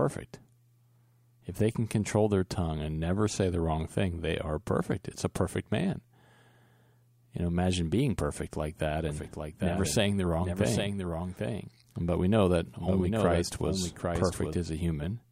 perfect. If they can control their tongue and never say the wrong thing, they are perfect. It's a perfect man. You know, imagine being perfect like that and never saying the wrong thing. But we know that only Christ was perfect as a human.